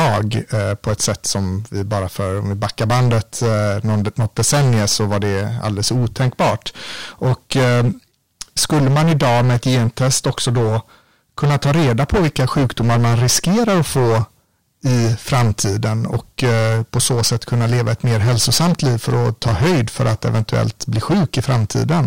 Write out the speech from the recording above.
på ett sätt som vi bara för, om vi backar bandet något decennium så var det alldeles otänkbart. Och skulle man idag med ett gentest också då kunna ta reda på vilka sjukdomar man riskerar att få i framtiden och eh, på så sätt kunna leva ett mer hälsosamt liv för att ta höjd för att eventuellt bli sjuk i framtiden?